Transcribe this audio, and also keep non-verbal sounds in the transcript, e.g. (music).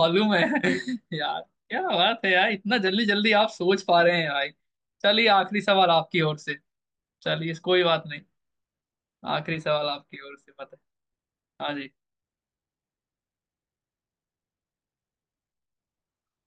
मालूम है (laughs) यार क्या बात है यार इतना जल्दी जल्दी आप सोच पा रहे हैं भाई चलिए आखिरी सवाल आपकी ओर से चलिए कोई बात नहीं आखिरी सवाल आपकी ओर से बताए हाँ जी